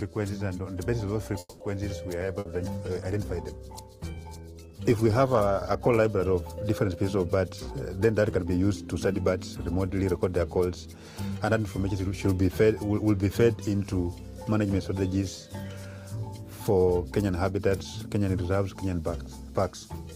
frequencies, and on the basis of those frequencies, we are able to uh, identify them. If we have a, a call library of different species of bats, uh, then that can be used to study bats remotely record their calls, and that information should be fed, will, will be fed into management strategies for Kenyan habitats, Kenyan reserves, Kenyan parks.